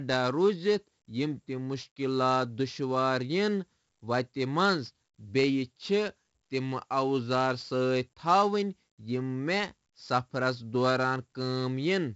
نِنہٕ مُختٔلِف ہتھیار، یِم سفرَس دوران مےٚ مدد کرِ۔